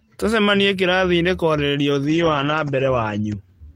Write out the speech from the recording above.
Tũcemanie kĩrathi-inĩ kũarĩrĩria ũthii wa na mbere wanyu.